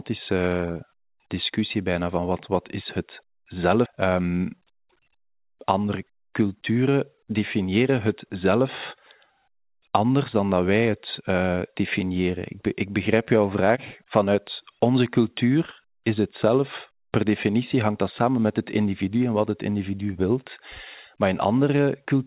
semantische discussie bijna van wat, wat is het zelf? Ehm, andere culturen definiëren het zelf anders dan dat wij het eh, definiëren. Ik, ik, begrijp jouw vraag. Vanuit onze cultuur is het zelf, per definitie hangt dat samen met het individu en wat het individu wilt. Maar in andere